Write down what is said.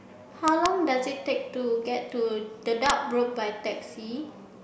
how long does it take to get to Dedap by taxi